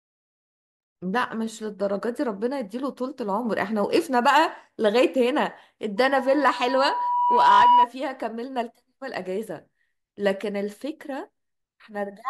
لا مش للدرجه دي ربنا يديله طولة العمر احنا وقفنا بقى لغايه هنا ادانا فيلا حلوه وقعدنا فيها كملنا الكام يوم الأجازة لكن الفكره احنا رجعنا